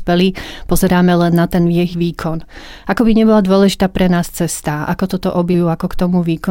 dospelí pozeráme len na ten ich výkon. Ako by nebola dôležitá pre nás cesta, ako toto objavujú, ako k tomu výkonu